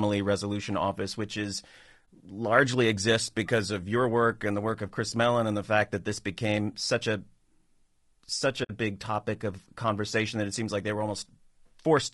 resolution office which is largely exists because of your work and the work of Chris Mellon and the fact that this became such a such a big topic of conversation that it seems like they were almost forced